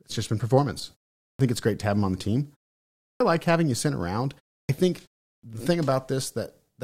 it's just been performance. I think it's great to have him on the team. like having you sent around. I think the thing about this that